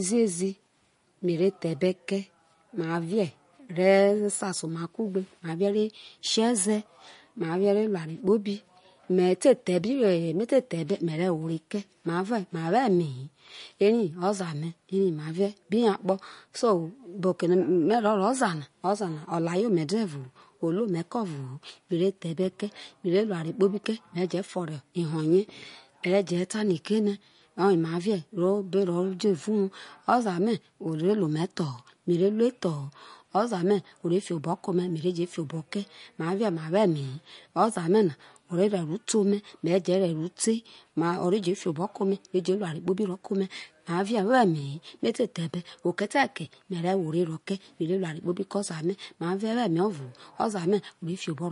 ziezi me re the ebe kei marie re sasa oma kugbe marie re kieze ma rie re lu oware kpobi me te the ebe me re wo ore kei marie ma wo emehe eri oza me makie bi ye akpo so bo oke no me ro ro oza na olaye ome de voho, olu ome eko ovo me re the ebe kei mēre rao oware kpobi kei meje foro who ye mere je ta ni ke ene oye maive obe ro jo erao uwo, oza me me ore ruō ome thoho me rē rue thoho. Oza me ore je fi oboho kome mere je fi oboho ke, marie ma rie ma wo emehe. Oza mena ore re ro te ome mere je re ro te ore je rue eware kpobi ro kome marie wo eme he me te the ebe me re wo ore ke, mere ruō eware kpobi ke oza me marie wo eme ovo ho. Oza me orē fi obo ho